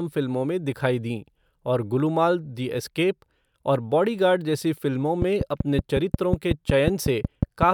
फिल्मों में दिखाई दीं, और गुलुमाल द एस्केप और बॉडीगार्ड जैसी फिल्मों में अपने चरित्रों के चयन से